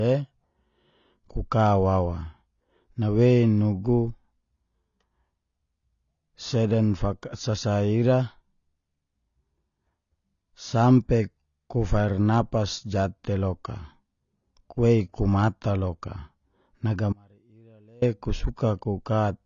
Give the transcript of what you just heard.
le ku ka wawa. Nawei nugu sedan fakasa sai ira sampe ku farnapas jatei loka, kuwei ku mata loka. Nagamari kusuka ku ka nagamari ira le kusuka ku ka